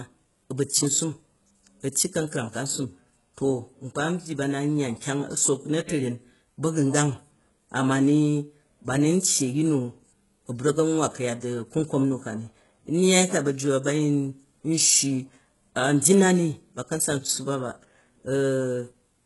a̱ ba̱ tyyi nsum a̱ tyyi ka̱nkrang ka nsurri, to nkpa nbyyi na nyya nkyang, a̱ sook na̱ta̱ryen ba̱gum gang a ma ni ba ni ntyyi a̱yin nua bra̱k a̱ nwwa ka̱yat kunkom nuka ni. Nnyai ka ba̱jju ba ba yin a shyi an dyin a̱ ni ba̱ kan san tsuupa ba,